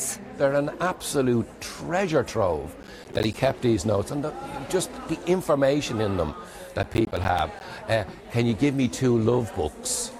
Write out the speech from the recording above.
They're an absolute treasure trove that he kept these notes and the, just the information in them that people have. Uh, can you give me two love books?